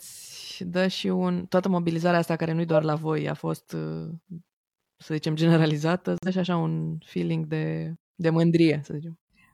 îți dă și un... Toată mobilizarea asta care nu-i doar la voi a fost, uh, să zicem, generalizată, îți și așa un feeling de, de mândrie, să zicem.